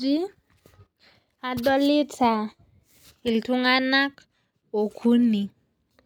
adolita itunganak okuni.